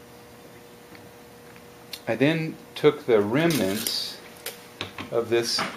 I then took the remnants of this